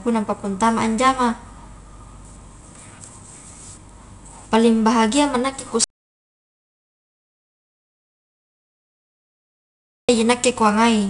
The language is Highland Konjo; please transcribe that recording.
napa ku ntama anjama, paling bahagiama nakke kusarring pantaiji nakke ku angai